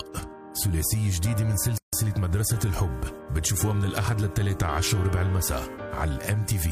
ثلاثية جديدة من سلسلة مدرسة الحب بتشوفوها من الأحد للثلاثة عشر وربع المساء على الام تي